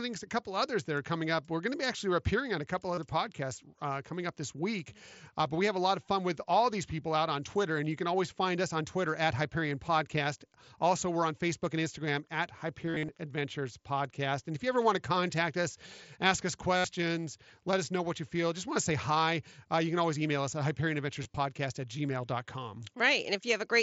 a couple others that are coming up. We're going to be actually appearing on a couple other podcasts uh, coming up this week, uh, but we have a lot of fun with all these people out on Twitter. And you can always find us on Twitter at Hyperion Podcast. Also, we're on Facebook and Instagram at Hyperion Adventures Podcast. And if you ever want to contact us, ask us questions, let us know what you feel, just want to say hi, uh, you can always email us at Hyperion libertarian adventures podcast at gmail.com right and if you have a great